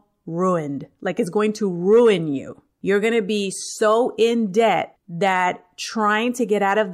ruined, like it's going to ruin you. You're going to be so in debt that trying to get out of